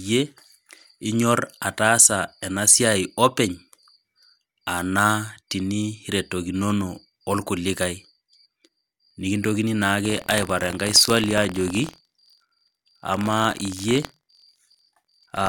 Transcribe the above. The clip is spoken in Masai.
iyie inyor ataas enasiai openy ana teniretokinono orkulikae, nikintokini naake aipar enkae swali ajoki amaa iyie